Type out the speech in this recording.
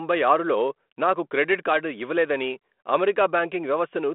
తొంభై ఆరులో నాకు క్రెడిట్ కార్డు ఇవ్వలేదని, అమెరికా బ్యాంకింగ్ వ్యవస్థను